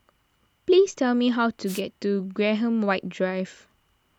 please tell me how to get to Graham White Drive